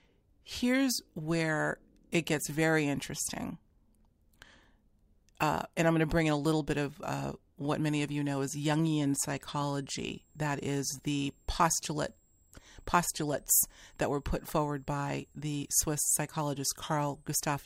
Here's where it gets very interesting. Uh, and I'm going to bring in a little bit of uh, what many of you know is Jungian psychology. That is the postulate postulates that were put forward by the Swiss psychologist Carl Gustav